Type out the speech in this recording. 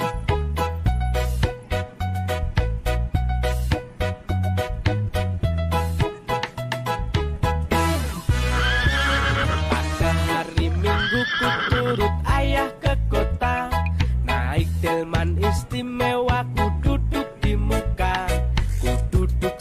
Aku turut ayah ke kota Naik delman istimewa Ku duduk di muka Ku duduk